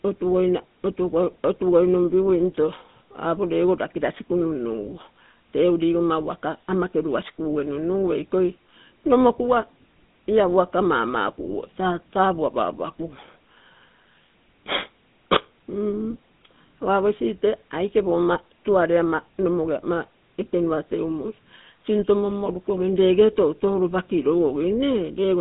Otugoi namgu ree ogo rakilasign nunuguo. Teuu ligonma uaka ama kerugasi kuga nunguu eiko ei ia nomogua ia uaka iko mamakuguo taa tapu apaguku mm egu apo ite aike pogonma tuaree mm nomoge ama ekenua teumoi simto monmorugokim rege toutou lopa kilogogim